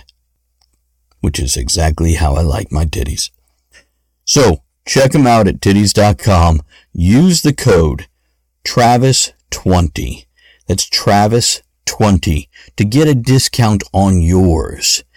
which is exactly how I like my titties. So check them out at TitTeas.com. Use the code Travis20. That's Travis20 to get a discount on yours.